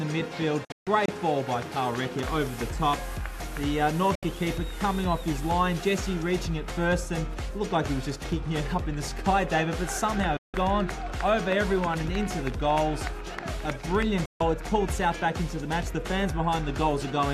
the midfield. Great ball by Carl Recchia over the top. The uh, Northcote keeper coming off his line. Jesse reaching it first and looked like he was just kicking it up in the sky, David, but somehow gone over everyone and into the goals. A brilliant goal. It's pulled South back into the match. The fans behind the goals are going